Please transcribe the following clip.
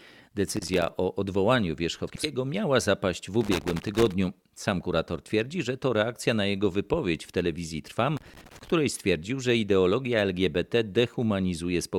Decyzja o odwołaniu Wierzchowskiego miała zapaść w ubiegłym tygodniu. Sam kurator twierdzi, że to reakcja na jego wypowiedź w telewizji Trwam, w której stwierdził, że ideologia LGBT dehumanizuje